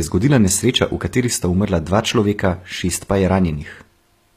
je zgodila nesreča, v kateri sta umrla dva človeka, šest pa je ranjenih.